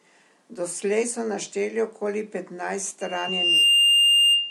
Doslej so našteli okoli petnajst ranjenih.